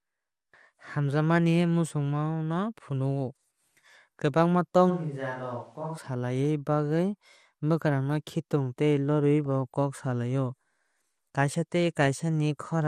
hamjakmani muchungmano phunuk o. Kwbangma tok ni jaat rok kok salainani bagwi bwkrang no kiting tei loriui bo kok saalaai o. Khaisa tai kaaisa ni khorang